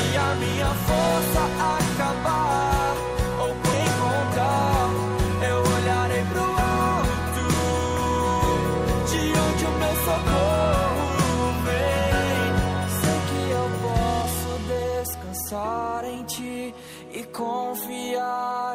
pensar em ti e confiar